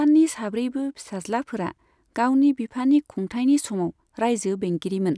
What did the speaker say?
साब्रैबो फिसाज्लाफोरा गावनि बिफानि खुंथायनि समाव रायजो बेंगिरिमोन।